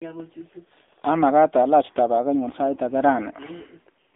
Amakat alach tabakenyu sait ake rani.